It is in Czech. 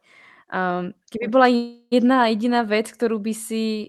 Um, ehm, keby bola jedna jediná vec, ktorú by si